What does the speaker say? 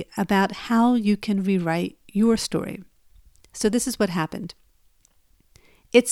about how you can rewrite your story. So, this is what happened. It's